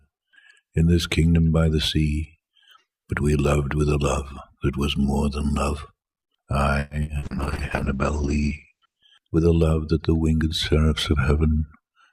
in this kingdom by the sea, but we loved with a love that was more than love. I and my Annabel Lee, with a love that the winged seraphs of heaven